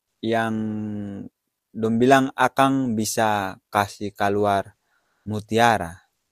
yang dong bilang akang bisa kasi kaluar mutiara.